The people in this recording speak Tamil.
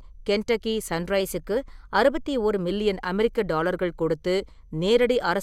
கென்டக்கி சன்ரைஸுக்கு அறுபத்தி ஓரு மில்லியன் அமெரிக்க டாலர்கள் கொடுத்து நேரடி